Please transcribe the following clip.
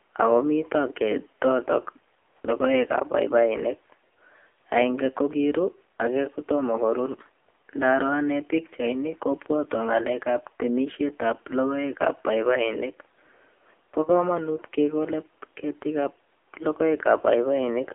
ako miton ketoton lokoek ab baibainik aenge ko kirur ake kotomo korur, ndaro ane pichaini kobwotwon ngalek ab temishet ab lokoek ab baibainik, bo komonut kekole ketik ab lokoek ab baibainik